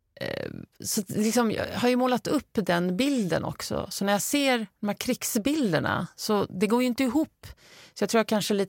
Eh, så liksom, jag har ju målat upp den bilden också. Så när jag ser de här krigsbilderna, så det går ju inte ihop. Så jag tror jag kanske lite